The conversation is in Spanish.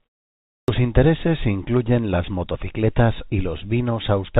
Sus intereses incluyen las motocicletas y los vinos